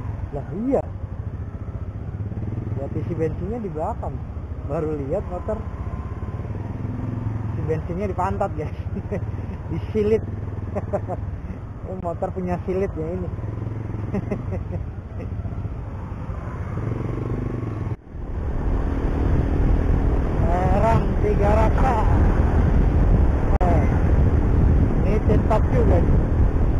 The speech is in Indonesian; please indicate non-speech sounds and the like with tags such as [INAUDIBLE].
lah iya buat isi bensinnya di belakang baru lihat motor bensinnya dipantat pantat guys [LAUGHS] disilit [LAUGHS] oh, motor punya silit ya ini [LAUGHS]